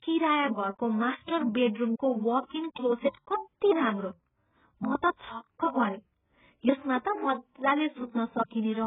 किराया घरको मास्टर बेडरुमको वकइन क्लोसेट कति राम्रो! म त छक्क परेँ। यसमा त मजाले सुत्न सकिने